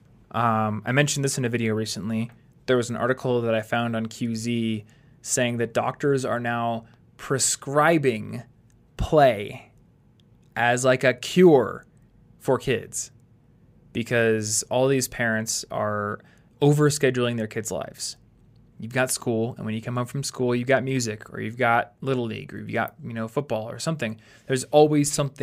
Um, I mentioned this in a video recently. There was an article that I found on QZ saying that doctors are now prescribing play as like a cure for kids because all these parents are overscheduling their kids' lives. You've got school, and when you come home from school, you've got music, or you've got little league, or you've got you know football or something. There's always something